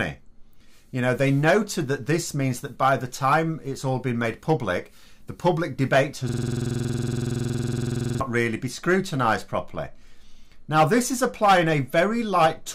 You know, they noted that this means that by the time it's all been made public, the public debate has really be scrutinised properly. Now this is applying a very light